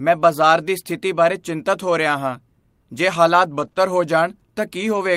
ਮੈਂ ਬਾਜ਼ਾਰ ਦੀ ਸਥਿਤੀ ਬਾਰੇ ਚਿੰਤਤ ਹੋ ਰਿਹਾ ਹਾਂ। ਜੇ ਹਾਲਾਤ ਬਦਤਰ ਹੋ ਜਾਣ ਤਾਂ ਕੀ ਹੋਵੇਗਾ?